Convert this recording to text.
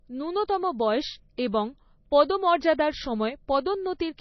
ন্যূনতম বয়স এবং পদমর্যাদার সময় পদোন্নতির